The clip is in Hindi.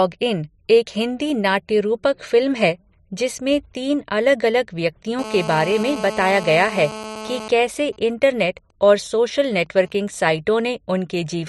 लॉगइन एक हिंदी नाट्यरूपक फ़िल्म है, जिसमें तीन अलग अलग व्यक्तियों के बारे में बताया गया है कि कैसे इंटरनेट और सोशल नेटवर्किंग साइटों ने उनके जीवन